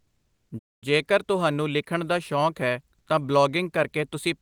ਜੇਕਰ ਤੁਹਾਨੂੰ ਲਿਖਣ ਦਾ ਸ਼ੌਕ ਹੈ, ਤਾਂ ਬਲੌਗਿੰਗ ਕਰਕੇ ਤੁਸੀਂ